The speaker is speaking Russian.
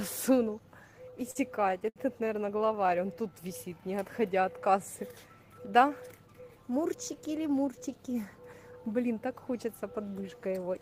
просунул и текать. Этот, наверное, главарь, он тут висит, не отходя от кассы. Да? Мурчики или мурчики? Блин, так хочется под подмышка его